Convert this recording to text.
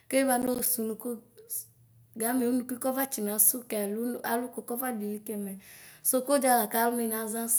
;s. gamɛ unuku kɔba tsinasu kɛ alo aluku kɔba lili kɛ mɛ. Sokodia la kalumiaʒo